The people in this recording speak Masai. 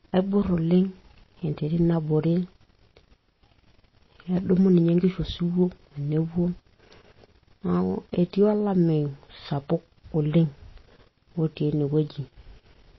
keibor naleng enterit nabore, nedumu nye nkishu osiwuo tenepuo. Etii olameyu sapuk oleng otii enewueji